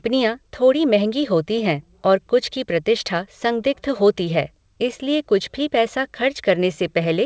कंपनियां थोड़ी महँगी होती हैं और कुछ की प्रतिष्ठा संदिग्ध होती है, इसलिए कुछ भी पैसा खर्च करने से पहले